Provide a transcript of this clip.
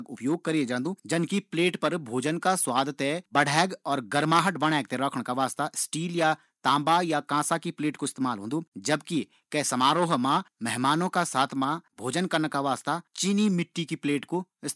पीतल ताम्बा या कांसा की प्लेट कांच की प्लेट चीनी मिट्टी की प्लेट होदिन यु प्लेटो ते अलग अलग जगहों पर